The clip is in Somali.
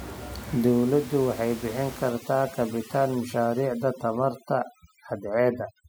Dawladdu waxay bixin kartaa kabitaan mashaariicda tamarta cadceedda.